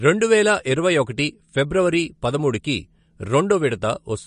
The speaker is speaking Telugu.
రెండువేల ఇరవై ఒకటి ఫిబ్రవరి పదమూడుకి రెండోె విడత